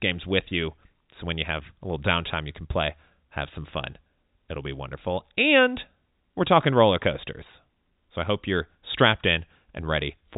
games with you. So when you have a little downtime, you can play, have some fun. It'll be wonderful. And we're talking roller coasters. So I hope you're strapped in and ready